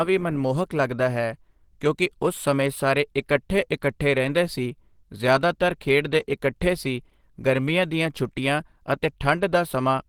ਵੀ ਮਨਮੋਹਕ ਲੱਗਦਾ ਹੈ ਕਿਉਂਕਿ ਉਸ ਸਮੇਂ ਸਾਰੇ ਇਕੱਠੇ ਇਕੱਠੇ ਰਹਿੰਦੇ ਸੀ ਜ਼ਿਆਦਾਤਰ ਖੇਡਦੇ ਇਕੱਠੇ ਸੀ ਗਰਮੀਆਂ ਦੀਆਂ ਛੁੱਟੀਆਂ ਅਤੇ ਠੰਡ ਦਾ ਸਮਾਂ